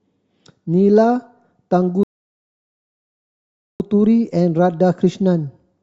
Neila Tanguturi and Radhakrishnan